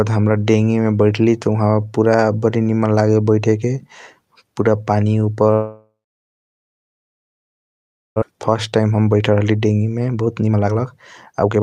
बाद हमीके देगी मे बैठाली त उहब बारी निमन लगे बैठेके । पूरा पनि उप्पार फर्स्ट टाइम हम बैठाल रहली देगी मे बहुत निमन लगलख आ उ के